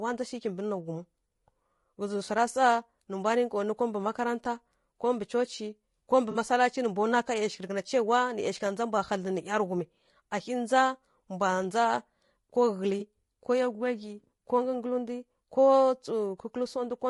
ghǝzǝ swara sa nǝ mbwa nu ko mɓǝ makarata ko mɓǝ church ko mɓǝ maslach nǝ mbwa nu yausgh tǝ ghǝna ciwa mbwa hadlǝn nǝ ˈyaraghum ko ghǝlǝ ko yaagughǝ ko tsu kǝl kǝl swa ndama ko